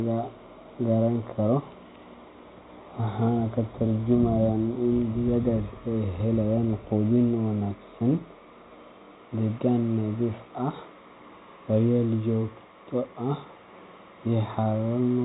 laga garan karo, waxaana ay ka tarjumayaan in digaaggaas ay helayaan quudin wanaagsan, deegaan nadiif ah, daryeel joogto ah, iyo xaalado